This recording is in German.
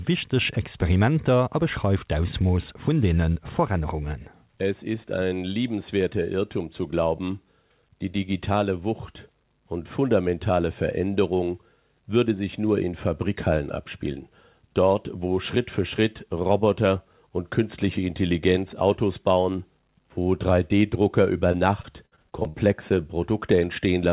wichtig Experimenter, aber schreibt Ausmoos von denen Veränderungen. Es ist ein liebenswerter Irrtum zu glauben, die digitale Wucht und fundamentale Veränderung würde sich nur in Fabrikhallen abspielen, dort wo Schritt für Schritt Roboter und künstliche Intelligenz Autos bauen, wo 3D-Drucker über Nacht komplexe Produkte entstehen